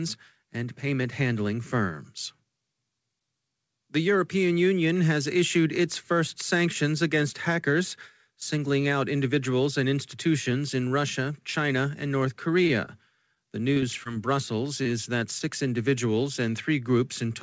and payment handling firms. The European Union has issued its first sanctions against hackers singling out individuals and institutions in Russia, China, and North Korea. The news from Brussels is that six individuals and three groups in